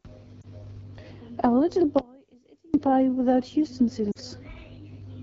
A little boy pie without utensils.